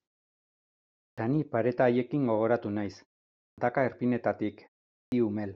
Eta ni pareta haiekin gogoratu naiz, tantaka erpinetatik, beti umel.